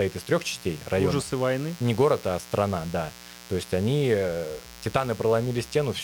из трех частей, район. Ужасы войны. Не город, а страна, да. То есть они, э, титаны проломили стену,